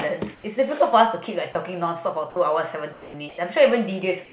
silence it's difficult for us to keep like talking nonstop for two hour seventeen minutes I'm sure even DJs have